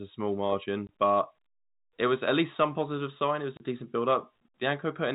a small margin, but it was at least some positive sign. It was a decent build up. Lyanco putting